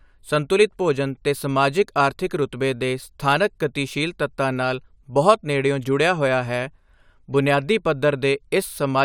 ਸੰਤੁਲਿਤ ਭੋਜਨ ਤੇ ਸਮਾਜਿਕ ਆਰਥਿਕ ਰੁਤਬੇ ਦੇ ਸਥਾਨਕ ਗਤੀਸ਼ੀਲ ਤੱਤਾਂ ਨਾਲ ਬਹੁਤ ਨੇੜਿਓਂ ਜੁੜਿਆ ਹੋਇਆ ਹੈ ਬੁਨਿਆਦੀ ਪੱਧਰ ਦੇ ਇਸ ਸਮਾਜਿਕ